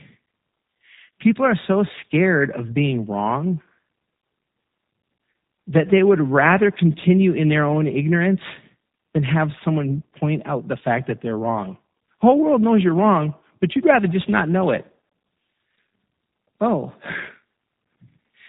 People are so scared of being wrong that they would rather continue in their own ignorance than have someone point out the fact that they're wrong. The whole world knows you're wrong, but you'd rather just not know it." Oh.